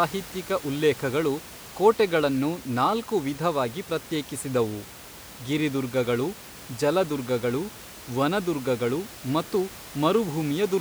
ಸಾಹಿತ್ಯಿಕ ಉಲ್ಲೇಖಗಳು ಕೋಟೆಗಳನ್ನು ನಾಲ್ಕು ವಿಧವಾಗಿ ಪ್ರತ್ಯೇಕಿಸಿದವು ಗಿರಿ ದುರ್ಗಗಳು, ಜಲ ದುರ್ಗಗಳು, ವನ ದುರ್ಗಗಳು ಮತ್ತು ಮರುಭೂಮಿಯ